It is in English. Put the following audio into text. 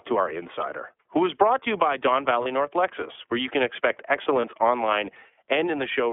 to our insider who is brought to you by Don Valley North Lexus, where you can expect excellence online and in the showroom.